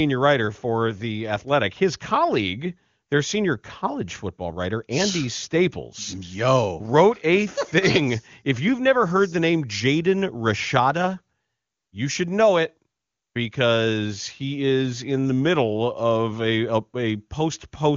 senior writer for The Athletic. His colleague, their senior college football writer, Andy Staples, yo, wrote a thing. if you've never heard the name Jaden Rashada, you should know it because he is in the middle of a a, a post post